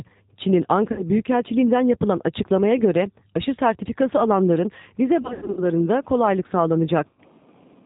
Çin'in Ankara Büyükelçiliğinden yapılan açıklamaya göre aşı sertifikası alanların vize başvurularında kolaylık sağlanacak.